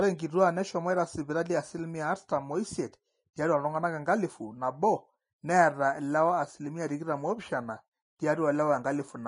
ore inkituak neshomoita sipitali asilimia artam oisiet tiatua iltung'anak enkalifu nabo neeta ilewa asilimia tikitam oopishana tiatua ilewa enkalifu